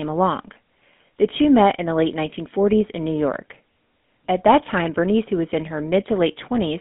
along. The two met in the late 1940s in New York. At that time, Bernice, who was in her mid to late 20s,